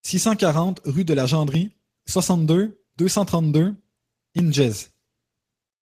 six cent quarante rue de la Jandrie, soixante-deux, deux cent trente-deux, Hinges